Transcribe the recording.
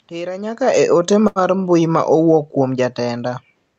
Tera nyaka e ote mar mbui ma owuok kuom jatenda.